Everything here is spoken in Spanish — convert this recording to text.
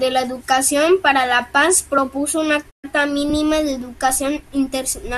de la educación para la paz, propuso una "carta mínima de educación internacional".